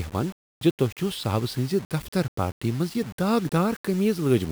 بیہان ز تۄہہِ چُھو صاحب سٕنزِ دفتر پارٹی منٛز یِہ داغدار کمیز لٲجمٕژ۔